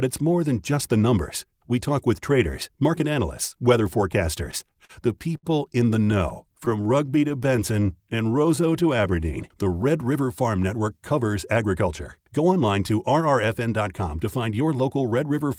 it's more than just the numbers. We talk with traders, market analysts, weather forecasters, the people in the know. From Rugby to Benson and Roseau to Aberdeen, the Red River Farm Network covers agriculture. Go online to rrfn.com to find your local Red River